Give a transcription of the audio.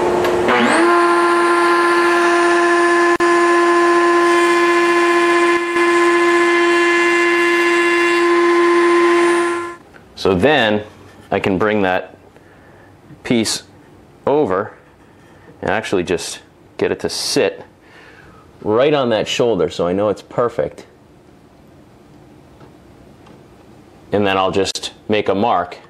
So then I can bring that piece over and actually just get it to sit right on that shoulder so I know it's perfect. And then I'll just make a mark